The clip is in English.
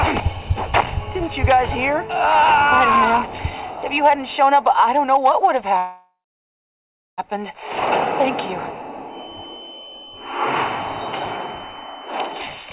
Didn't you guys hear? Uh, Spider-Man, if you hadn't shown up, I don't know what would have happened. Thank you.